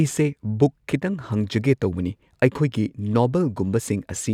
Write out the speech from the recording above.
ꯑꯩꯁꯦ ꯕꯨꯛ ꯈꯤꯇꯪ ꯍꯪꯖꯒꯦ ꯇꯧꯕꯅꯤ ꯑꯩꯈꯣꯏꯒꯤ ꯅꯣꯕꯦꯜꯒꯨꯝꯕꯁꯤꯡ ꯑꯁꯤ